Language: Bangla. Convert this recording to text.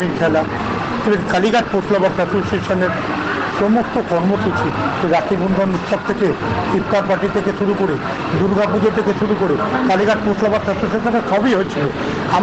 খেলা এবার কালীঘাট পোস্টলাবার্স অ্যাসোসিয়েশনের সমস্ত কর্মসূচি রাখি বন্ধন উৎসব থেকে ইফতার পার্টি থেকে শুরু করে দুর্গাপুজো থেকে শুরু করে কালীঘাট পোস্টলাবার্স অ্যাসোসিয়েশনের সবই হয়েছিল